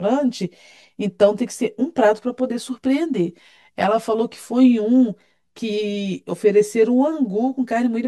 restaurante, então tem que ser um prato para poder surpreender. Ela falou que foi em um que ofereceram um angu com carne moída,